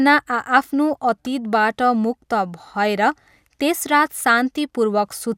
आआफ्नो अतीतबाट मुक्त भएर त्यस रात शान्तिपूर्वक